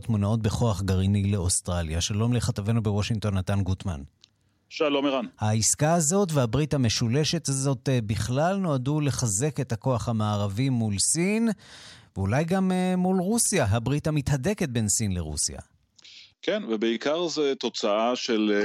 מונעות בכוח גרעיני לאוסטרליה. שלום לכתבנו בוושינגטון, נתן גוטמן. שלום ערן. העסקה הזאת והברית המשולשת הזאת אה, בכלל נועדו לחזק את הכוח המערבי מול סין, ואולי גם אה, מול רוסיה, הברית המתהדקת בין סין לרוסיה. כן, ובעיקר זה תוצאה של